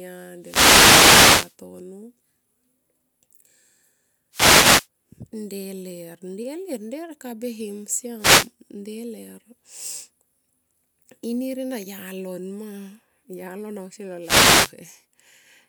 delnga vatono nde ler nde ler nde kabe him siam nde ler inir ena yalon ma yalon ausi lo labuhe